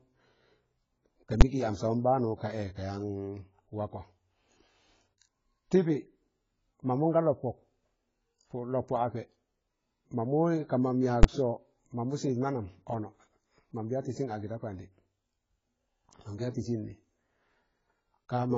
ka mịk ị am sawụn baanụ ka ẹ ka yaan wako. Tịbị mamụ nga lọb pọk pụr lọb pọ apẹ mamụ ka mam yak sọọ mamụ sịz manam ọnọ man gị ya tịsịn agị da pandị man